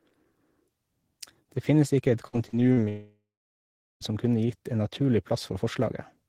Det finnes ikke et kontinuum som kunne gitt en naturlig plass for forslaget.